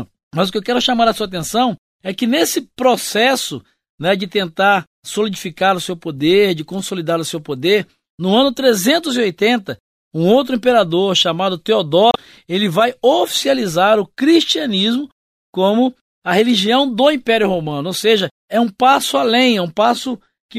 Mas o que eu quero chamar a sua atenção é que nesse processo né, de tentar solidificar o seu poder, de consolidar o seu poder, no ano 380, um outro imperador chamado Teodósio, ele vai oficializar o cristianismo como a religião do Império Romano, ou seja, é um passo além, é um passo que